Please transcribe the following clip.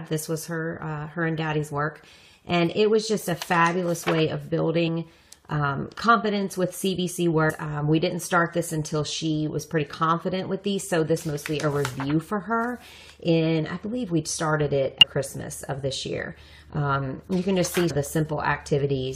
This was her, uh, her and daddy's work. And it was just a fabulous way of building um, confidence with CVC words. Um, we didn't start this until she was pretty confident with these. So this was mostly a review for her. In, I believe we started it Christmas of this year. Um, you can just see of the simple activities